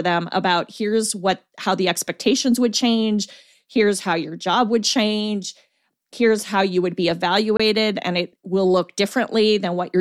them about here's what how the expectations would change, here's how your job would change, here's how you would be evaluated and it will look differently than what you're